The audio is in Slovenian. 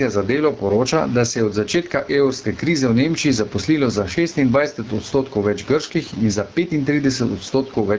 za delo poroča, da se je od začetka evrske krize v Nemčiji zaposlilo za šestindvajset odstotkov več grških in za petintrideset odstotkov